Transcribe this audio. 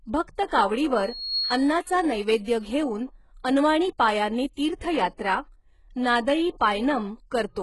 भक्त कावडीवर अन्नाचा नैवेद्य घेऊन अनवाणी पायांनी तीर्थयात्रा नादई पायनम करतो.